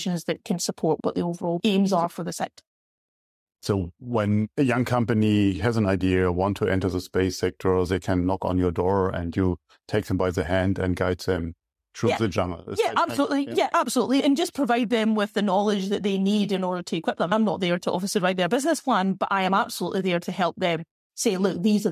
that can support what the overall aims are for the sector. So when a young company has an idea, want to enter the space sector, they can knock on your door and you take them by the hand and guide them through yeah. the jungle. yeah, absolutely. yeah. yeah. absolutely. And just provide them with the knowledge that they need in order to equip them. I'm not there to obviously write their business plan, but I am absolutely there to help them say, look, these are